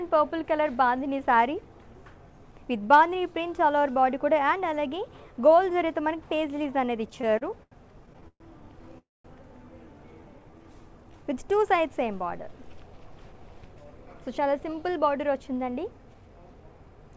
and purple colour bandhani sari with bandhani prints all over body కూడా and అలాగే gold జరిగితే మనకి లీజ్ అనేది ఇచ్చారు with two side same border so చాలా సింపుల్ బార్డర్ వచ్చిందండి